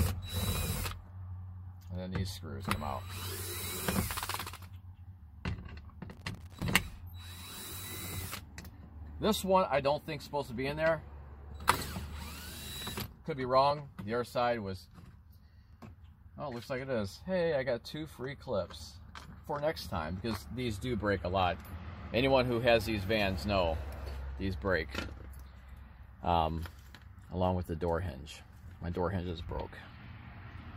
out. And then these screws come out. This one I don't think supposed to be in there could be wrong. The other side was, oh, looks like it is. Hey, I got two free clips for next time because these do break a lot. Anyone who has these vans know these break um, along with the door hinge. My door hinge is broke.